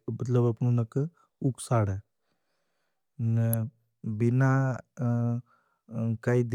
आपनों नक उकसाड है। बिना काई